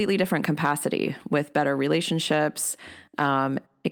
different capacity with better relationships, um,